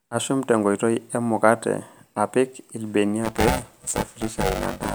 Ashum tenkoitoi emukata, apik ilbenia pee isafirisha ina daa